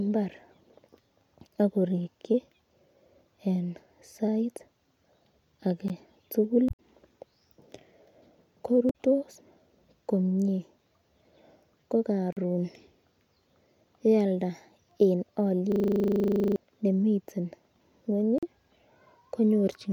imbar akirikyo eng saiit aketukul korutu komnye, ko karon yealda eng alyet nemiten ngweny konyorchiken